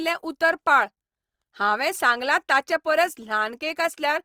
उतर पाळ. हांवें सांगला ताचेपरस ल्हान केक आसल्यार